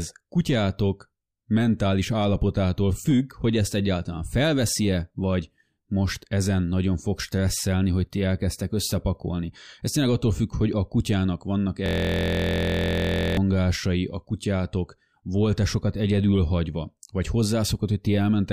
kutyátok mentális állapotától függ, hogy ezt egyáltalán felveszi-e, vagy most ezen nagyon fog stresszelni, hogy ti elkezdtek összepakolni. Ez tényleg attól függ, hogy a kutyának vannak-e szolongásai a kutyátok volt-e sokat egyedül hagyva vagy hozzászokott, hogy ti elmentek